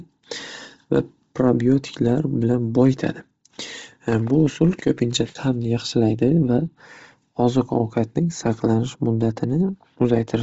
va probiyotiklar bilan boyitadi. Bu usul ko'pincha ta'mni yaxshilaydi va oziq ovqatning saqlanish muddatini uzaytirishi